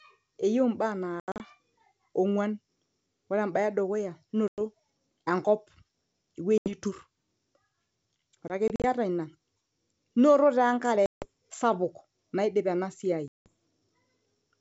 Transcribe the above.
eyieu imbaa nara ong'uan ore embaye edukuya noto enkop ewueji nitur ore ake piata ina inoto taa enkare sapuk naidip ena siai